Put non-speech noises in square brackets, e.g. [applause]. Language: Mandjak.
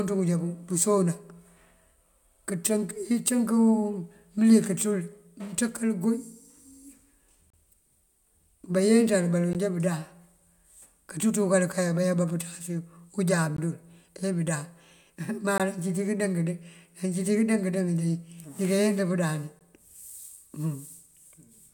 joontú já búk soná, [hesitation] iţënk mëlik ţul [hesitation] bayenţal baloŋ já bundáan. Kanţú bëkël kankay abayá káanţas unjáam dul ajá bundáan má nancínţí ndëng ndëng dí kayenţ pëndáan.